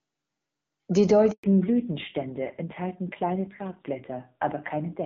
Die doldigen Blütenstände enthalten kleine Tragblätter, aber keine